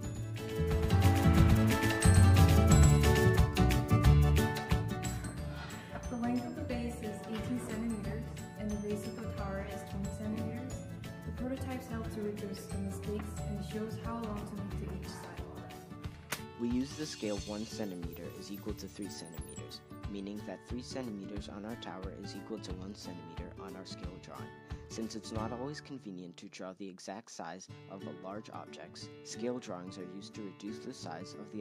base is 18 centimeters and the base of the tower is 20 centimeters. The prototypes help to reduce the mistakes and shows how long to make to each side. We use the scale 1 centimeter is equal to 3 centimeters, meaning that 3 centimeters on our tower is equal to 1 centimeter on our scale drawing. Since it's not always convenient to draw the exact size of large objects, scale drawings are used to reduce the size of the